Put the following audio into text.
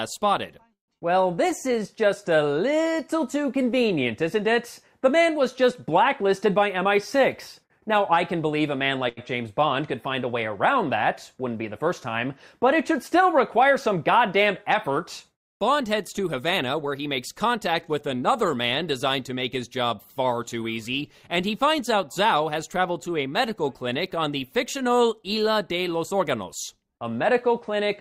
last spotted. Well, this is just a little too convenient, isn't it? The man was just blacklisted by MI6. Now, I can believe a man like James Bond could find a way around that, wouldn't be the first time, but it should still require some goddamn effort. Bond heads to Havana, where he makes contact with another man designed to make his job far too easy, and he finds out Zhao has traveled to a medical clinic on the fictional Isla de los Órganos. A medical clinic